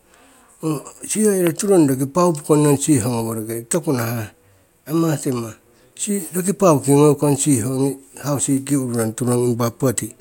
Ong, siho iro turong roki pau pokong nong siho goworoke tokuko nahah amahtimah. Si, roki pauki gokong siho ogi hausikiki ururong turong impa poti.